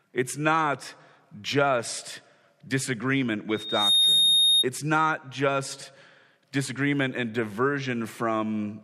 it's not just disagreement with doctrine, it's not just disagreement and diversion from